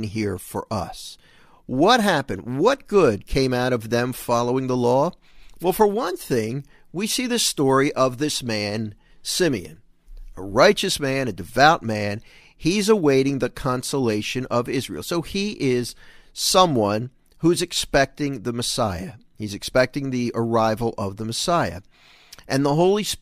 here for us. What happened? What good came out of them following the law? Well, for one thing, we see the story of this man, Simeon, a righteous man, a devout man. He's awaiting the consolation of Israel. So he is someone who's expecting the Messiah. He's expecting the arrival of the Messiah. And the Holy